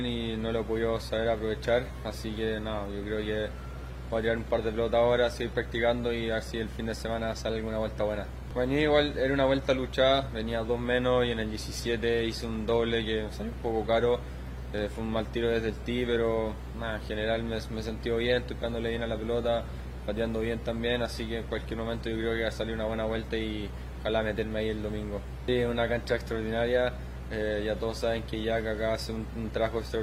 y no lo he podido saber aprovechar, así que nada, yo creo que voy a tirar un par de pelotas ahora, seguir practicando y a ver si el fin de semana sale alguna vuelta buena. Bueno, igual, era una vuelta luchada, venía dos menos y en el 17 hice un doble que salió un poco caro, fue un mal tiro desde el tee, pero en general me, he sentido bien, estoy pegándole bien a la pelota, pateando bien también, así que en cualquier momento yo creo que va a salir una buena vuelta y ojalá meterme ahí el domingo. Sí, una cancha extraordinaria, eh, ya todos saben que Jack acá hace un, trabajo